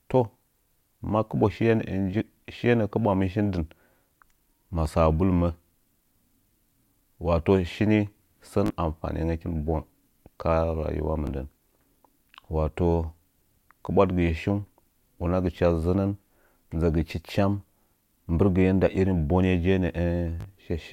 toh ma kɨɓo shiye nə'ə nji shiye nə'ə kɨbwamin shɨn dɨn ma sabulumə wato shini sən amfanəngəkin bwang ka rayiwa mɨndən wato kɨbwadɨgɨye shiung unagɨye zɨnən nzagɨchi cham mbɨrgɨye nda min boneje nə'ə sha-shaa